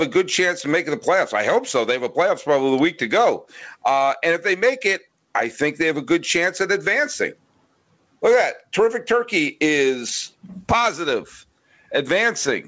a good chance of making the playoffs. I hope so. They have a playoffs probably the week to go. Uh, and if they make it, I think they have a good chance at advancing. Look at that. Terrific Turkey is positive, advancing.